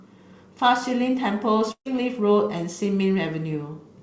Fa Shi Lin Temple Springleaf Road and Sin Ming Avenue